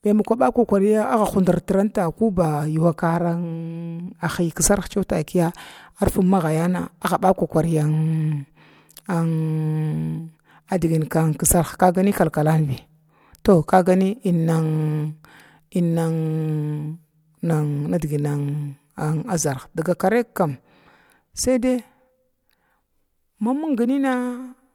Maimakun aɓɓakakari agga hudurtiranta koba yukaran anna ahiyan kizərha cewan takiyan ann fim magaya agga ba kokarin ann ann addingin kizərha kagam kalkalan bi to kagani innin innin nidgini dga zərh diga karegkan sai dai maming nina